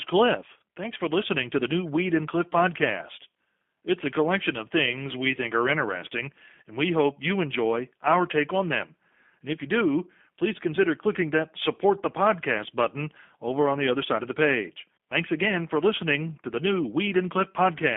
Cliff. Thanks for listening to the new Weed and Cliff podcast. It's a collection of things we think are interesting, and we hope you enjoy our take on them. And if you do, please consider clicking that support the podcast button over on the other side of the page. Thanks again for listening to the new Weed and Cliff podcast.